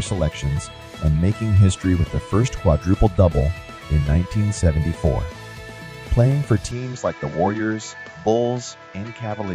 selections and making history with the first quadruple-double in 1974. Playing for teams like the Warriors, Bulls, and Cavaliers,